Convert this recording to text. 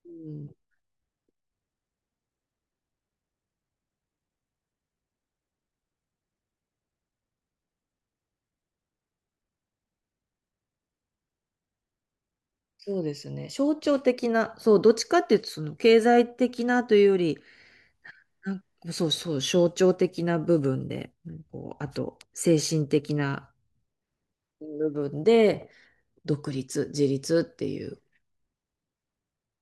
うん、そうですね。象徴的な、そう、どっちかっていうと、その経済的なというより、なんかそうそう、象徴的な部分で、なんかこう、あと、精神的な部分で、独立、自立っていう